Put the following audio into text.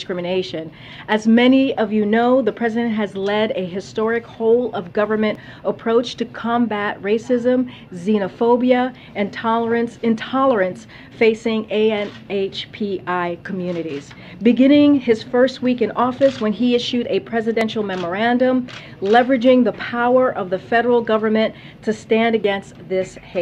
discrimination. As many of you know, the president has led a historic whole of government approach to combat racism, xenophobia, and tolerance intolerance facing ANHPI communities. Beginning his first week in office when he issued a presidential memorandum leveraging the power of the federal government to stand against this hate.